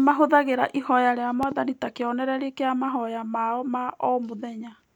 mahũthagĩra Ihoya rĩa Mwathani ta kĩonereria kĩa mahoya mao ma o mũthenya.